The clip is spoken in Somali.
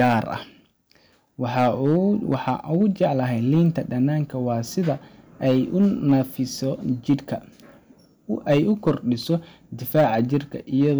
gaar ah. Waxa aan ugu jeclahay liinta dhanaanta waa sida ay u nadiifiso jidhka, ay u kordhiso difaaca jirka,